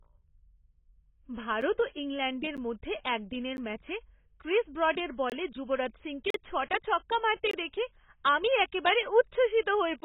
ভারত ও ইংল্যাণ্ডের মধ্যে একদিনের ম্যাচে ক্রিস ব্রডের বলে যুবরাজ সিংকে ছ'টা ছক্কা মারতে দেখে আমি একেবারে উচ্ছসিত হয়ে